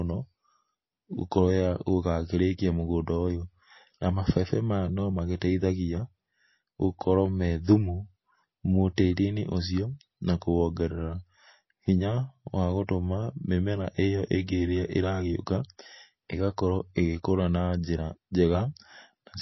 mũno gũgakĩrĩkĩa mũgũnda ũyũ na mabebe no magĩteithagĩa gũkorwo me thũmũ tarĩ inĩ ũcio na kũwogerera hĩnya wa gũtũma mĩmera ĩyo ĩngĩ ĩragĩũka ĩgakorwo ĩgĩkũra na njĩra njega na